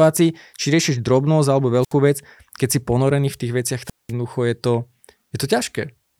situácii, či riešiš drobnosť alebo veľkú vec, keď si ponorený v tých veciach, jednoducho je to, je to ťažké.